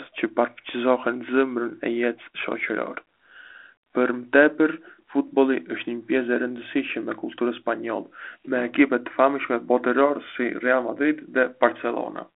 çë përfaçësojnë zemrën e jetës shoçërore. Për më tepër, futbolli është një pjesë e rëndësishme e kulturës spanjolle, me ekipe të famshme botërore si Real Madrid dhe Barcelona.